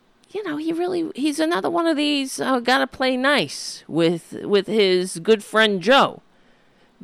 you know, he really he's another one of these. Uh, Got to play nice with with his good friend Joe,